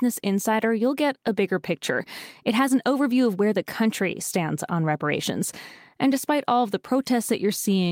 Business Insider, you'll get a bigger picture. It has an overview of where the country stands on reparations. And despite all of the protests that you're seeing